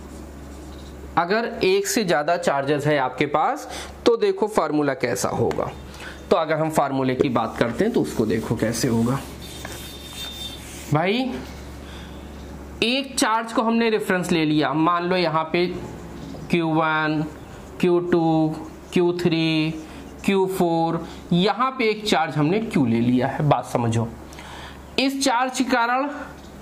अगर एक से ज़्यादा चार्जेस है आपके पास तो देखो फार्मूला कैसा होगा तो अगर हम फार्मूले की बात करते हैं तो उसको देखो कैसे होगा भाई एक चार्ज को हमने रेफरेंस ले लिया मान लो यहाँ पे Q1, Q2, Q three Q four यहाँ पे एक चार्ज हमने क्यू ले लिया है बात समझो इस चार्ज के कारण